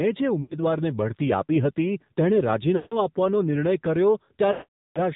મેં જે ઉમેદવારને બઢતી આપી હતી તેણે રાજીનામું આપવાનો નિર્ણય કર્યો ત્યારે નિરાશ